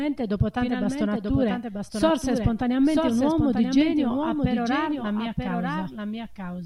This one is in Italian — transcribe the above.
Finalmente dopo tante bastonature, sorse spontaneamente un uomo di genio a perorar la mia causa.